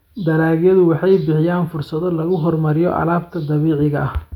Dalagyadu waxay bixiyaan fursado lagu horumariyo alaabta dabiiciga ah.